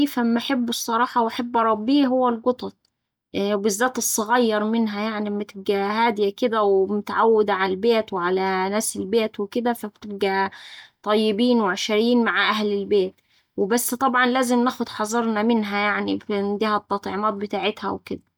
أما أحبه الصراحة وأحب أربيه هو القطط بالذات الصغير منها يعني أما بتبقا هادية كدا ومتعودة على البيت وعلى ناس البيت وكدا فبتبقا طيبين وعشريين مع أهل البيت و بس طبعا لازم ناخد حذرنا منها يعني وديها التطعيمات بتاعتها وكدا